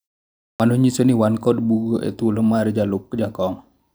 mano nyiso ni wan kod bugo e thuolo mar jalup jakom